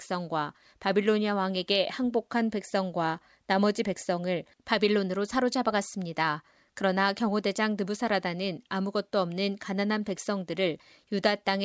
백성과 바빌로니아 왕에게 항복한 백성과 나머지 백성을 바빌론으로 사로잡아갔습니다. 그러나 경호대장 느부사라다는 아무것도 없는 가난한 백성들을 유다 땅에